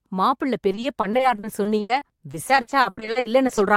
மாப்பிளை பெரிய பண்ணையார்ன்னுசொன்னீங்க, விசாரிச்சா அப்படி எல்லாம் இல்லைனு சொல்றாங்க.